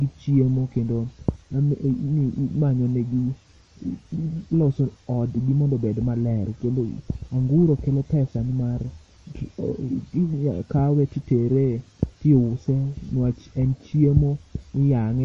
chiemo kendo iloso odgi mondo obed maler kendo anguro kelo pesa nimar inyakawe titere tiuse nwach en chiemo